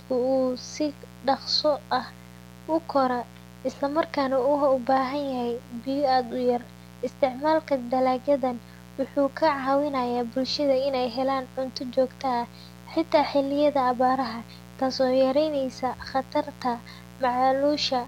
uu si dhakhso ah u koro isla markaana u baahan yahay biyo aad u yar. Isticmaalka dalagyadan wuxuu ka caawinayaa bulshada in la helo cunto joogto ah, xitaa xilliyada abaaraha, taasoo yareynaysa khatarta macaluusha